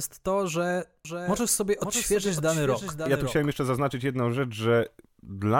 jest to, że możesz sobie odświeżyć dany rok. Ja tu chciałem jeszcze zaznaczyć jedną rzecz, że dla